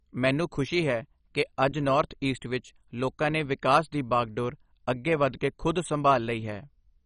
ਮੈਨੂੰ ਖੁਸ਼ੀ ਹੈ ਕਿ ਅੱਜ ਨੌਰਥ ਈਸਟ ਵਿੱਚ ਲੋਕਾਂ ਨੇ ਵਿਕਾਸ ਦੀ ਬਾਗਡੋਰ ਅੱਗੇ ਵੱਧ ਕੇ ਖ਼ੁਦ ਸੰਭਾਲ਼ ਲਈ ਹੈ।